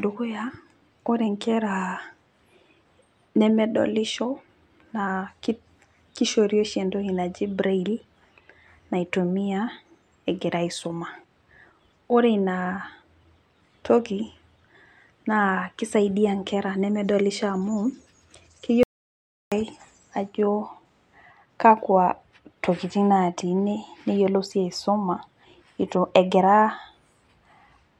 enedukuya, ore nkera nemedolisho, naa koshori oshi entoki naji braille, naitumia egira aisuma. Ore ina toki, naa kisaidia nkera nemedolisho amu, keyiolou ajo kakwa tokiting natii ine, neyiolou si aisoma itu egira